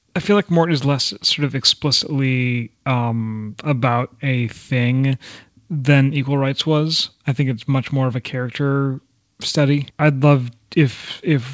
I feel like Morton is less sort of explicitly um, about a thing than Equal Rites was. I think it's much more of a character study. I'd love if if